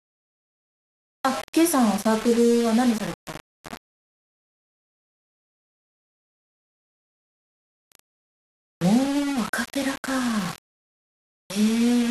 あ、ケイさんはサークルは何されてたんですかおー、アカペラか。え